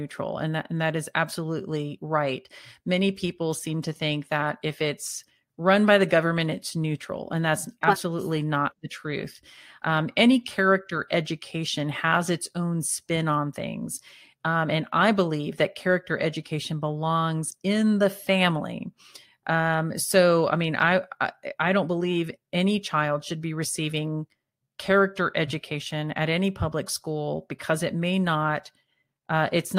neutral, and that and that is absolutely right. Many people seem to think that if it's run by the government, it's neutral. And that's absolutely not the truth. Um, any character education has its own spin on things. Um, and I believe that character education belongs in the family. Um, so, I mean, I, I, I don't believe any child should be receiving character education at any public school because it may not uh, it's